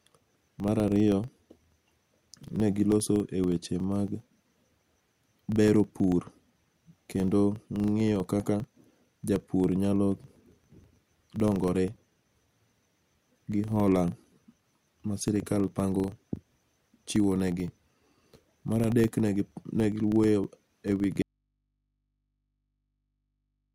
Mar ariyo ne giloso e weche mag bero pur, kendo ngíyo kaka japur nyalo dongore gi hola ma sirkal pango chiwo ne gi. Mar adek negi, negi wuoye e wi